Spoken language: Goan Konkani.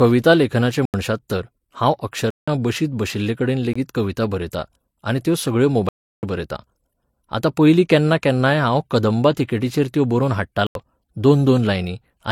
कविता लेखनाचें म्हणशात तर, हांव अक्षरशां बशींत बशिल्लेकडेन लेगीत कविता बरयतां, आनी त्यो सगळ्यो मोबायलाचेर बरयतां. आतां पयलीं केन्ना केन्नाय हांव कंदबां तिकेटीचेर त्यो बरोवन हाडटालों, दोन दोन लायनी,